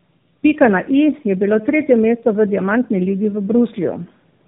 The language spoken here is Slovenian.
Pika na i je bilo tretje mesto v diamantni ligi v Bruslju.